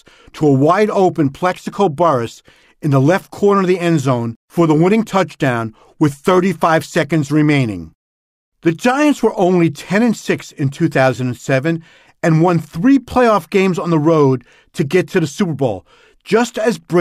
to a wide open Plaxico Burress in the left corner of the end zone for the winning touchdown with 35 seconds remaining. The Giants were only 10 and 6 in 2007 and won 3 playoff games on the road to get to the Super Bowl, just as